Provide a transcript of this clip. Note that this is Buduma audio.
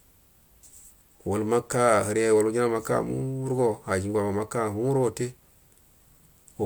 wal makka hire wal wujina makka muu rogoo ajingu wana makka mu no wute